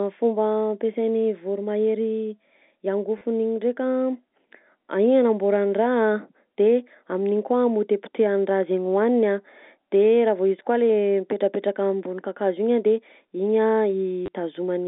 Fomba ampiasain'ny voromahery i angofony igny ndraika: an'igny anamboarany raha, de amin'igny koa amotepotehany raha zay nohaniny a, de raha vao izy koa le mipetrapetraka ambony kakazo igny a de igny a itazomany